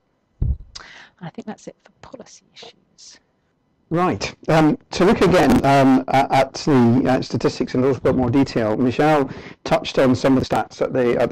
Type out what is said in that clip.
And I think that's it for policy issues. Right. Um, to look again um, at the uh, statistics in a little bit more detail, Michelle touched on some of the stats at the at the